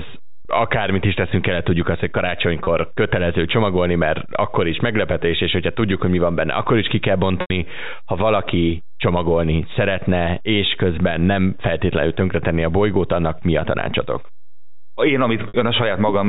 akármit is teszünk kellett tudjuk azt, hogy karácsonykor kötelező csomagolni, mert akkor is meglepetés, és hogyha tudjuk, hogy mi van benne, akkor is ki kell bontani. Ha valaki csomagolni szeretne, és közben nem feltétlenül tönkretenni a bolygót, annak mi a tanácsatok? én, amit ön a saját magam